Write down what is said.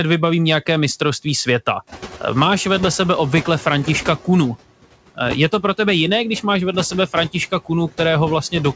vybavím nějaké mistrovství světa. Eh, máš vedle sebe obvykle Františka Kunu, Eh, je to pro tebe jiné, když máš vedle sebe Františka Kunu, kterého vlastně